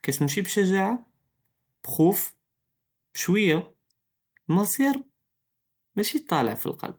קטמשי בשג'עה בכופ בשוייה, אלמסיר מאשי טאלע פנלקלב